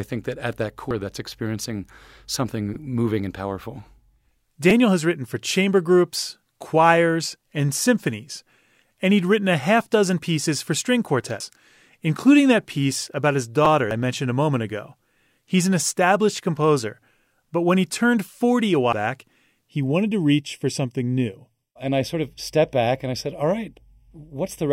think that at that core, that's experiencing something moving and powerful. Daniel has written for chamber groups, choirs, and symphonies, and he'd written a half dozen pieces for string quartets, including that piece about his daughter mentioned a moment ago. He's an established composer, but when he turned 40 a while back, he wanted to reach for something new. And I sort of stepped back and I said, All right, what's the